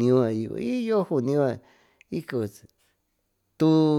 ahi yo'o junio va'a ikox tuu